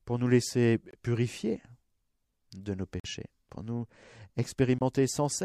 pour nous laisser purifier de nos péchés, pour nous expérimenter sans